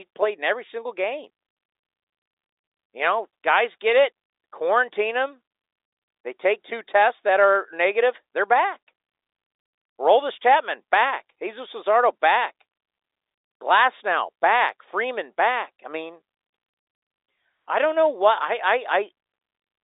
he played in every single game you know, guys get it, quarantine them. They take two tests that are negative, they're back. Roldis Chapman back. Jesus Luzardo back. Glass now back. Freeman back. I mean, I don't know what I I, I